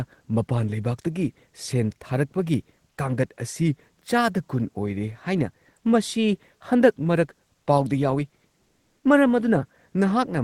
ꯃꯄꯥꯟ ꯂꯩꯕꯥꯛꯇꯒꯤ ꯁꯦꯟ ꯊꯥꯔꯛꯄꯒꯤ ꯀꯥꯡꯒꯠ ꯑꯁꯤ ꯆꯥꯗ ꯲꯰ ꯑꯣꯏꯔꯦ ꯍꯥꯏꯅ ꯃꯁꯤ ꯍꯟꯗꯛ-ꯃꯔꯛ ꯄꯥꯎꯗ ꯌꯥꯎꯋꯤ, ꯃꯔꯝ ꯑꯗꯨꯅ ꯅꯍꯥꯛꯅ